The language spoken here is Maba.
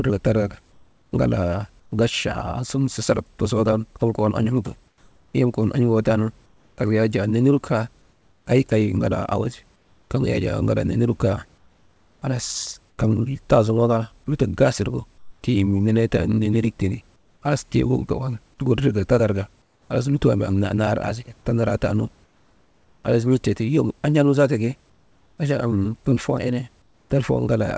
awurir ka taraka, ŋalaa gachaa suŋun sasalak tosoo taanu, an̰oŋ te kokon on̰gootaanu, kaŋ yak jaa nenerigu kaa kay, kay ŋalaa awas yaajaa ŋalaa neneri gu kaa halas kaŋ taazuŋoo kaa lutok keyi «hesitation» nenerik tindi, halas tiigin kokon gurir ka tatarka, halas lutoo embee annaa nar aazika tanaraa taanu halas n̰ateeti, yom an̰ar nu zaata ke achan am telpon ene, telepon ŋalaa